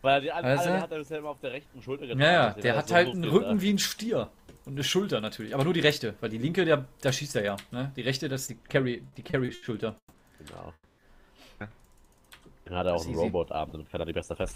Weil die, alle, weißt du? hat er bisher immer auf der rechten Schulter getragen. Naja, der, der hat so halt einen Rücken da. wie ein Stier. Und eine Schulter natürlich. Aber nur die rechte, weil die linke, der, da schießt er ja. Ne? Die rechte, das ist die Carry-Schulter. Die Carry -Schulter. genau. Dann hat er auch einen Robot-Arm, damit kann er die besser